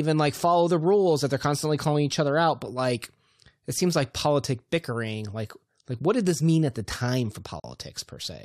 even like follow the rules that they're constantly calling each other out, but like it seems like politic bickering like like what did this mean at the time for politics per se?